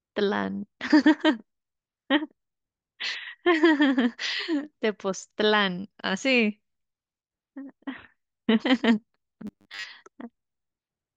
Tepoztlán, así.